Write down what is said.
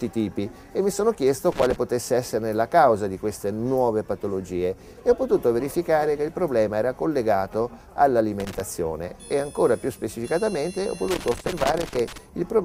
i tipi e mi sono chiesto quale potesse essere la causa di queste nuove patologie e ho potuto verificare che il problema era collegato all'alimentazione e ancora più specificatamente ho potuto osservare che il problema